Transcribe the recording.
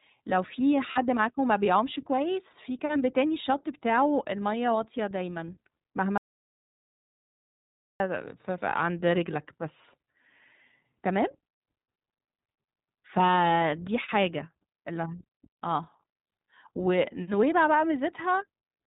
لو في حد معاكم ما بيعومش كويس في كامب تاني الشط بتاعه المية واطية دايما مهما المية ف- ف- عند رجلك بس تمام فدي حاجة اللي اه ونويبع بقى ميزتها